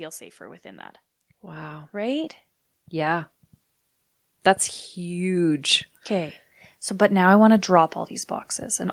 feel safer within that. Wow. Right? Yeah. That's huge. Okay. So, but now I want to drop all these boxes and